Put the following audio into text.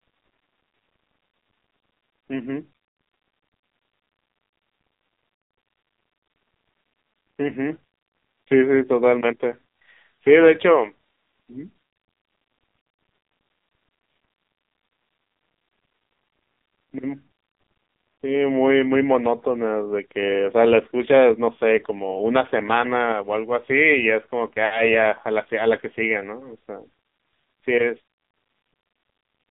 Ujú, ujú. Sí, sí, totalmente. Sí, de hecho, ujú, muy- sí, muy, muy monótonas de que, o sea, la escuchas, no sé, como una semana o algo así, y es como que, ah, ya, a la, si- a la que sigue, ¿no? O sea, sí es.